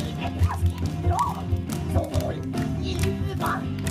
min ett hastigt drag Sol i luvan